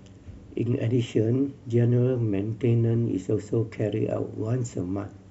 in addition general maintenance is also carry out once a month